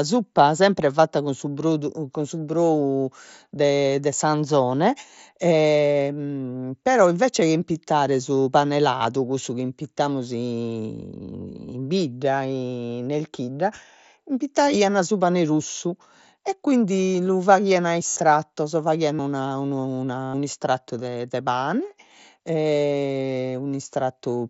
suppa sempre fatta cun su brodu cun su brou de de s'anzone, però invece 'e impittare su pane ladu, cussu ch'impittamus in bidda in 'Elchidda impittaian su pane russu, e quindi lu faghian a istratos faghian una una un'istratu de de pane e un'istratu